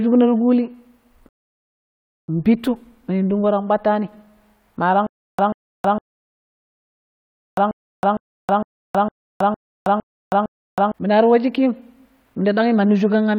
shuƙna ti ƙwilii, pittu minun ndungo tang kpattani, ma tanƙo mira ii wa shiƙƙim, minda ɗangh mandi shuƙan ammii,